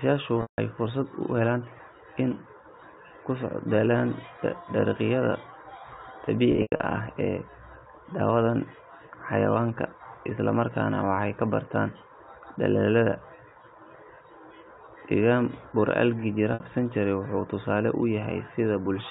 waxay fursad u helaan inay ku socdaalaan dariiqyada dabiiciga ah, daawadaan xayawaanka, isla markaana wax ka bartaan dadaallada ilaalinta deegaanka ee bulshada deegaanka. Bour-Algi Giraffe Sanctuary wuxuu tusaale u yahay sida bulshada